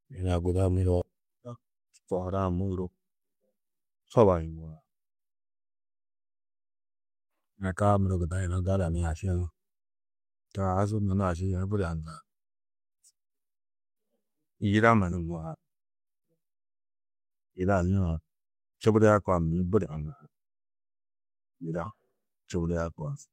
yina guda kohurã mundu, soba ni mûar, yina taa muro gunna yina gala ni taa su mannu aši yunu budi haŋaar. Yida mannu mûar, yida anna-ã čubudia kua budi haŋaar. Yida čubudia kua,